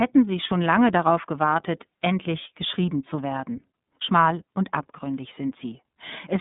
hätten sie schon lange darauf gewartet, endlich geschrieben zu werden. Schmal und abgründig sind sie. Es